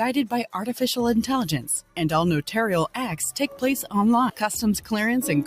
guided by artificial intelligence, and all notarial acts take place online. Customs clearance and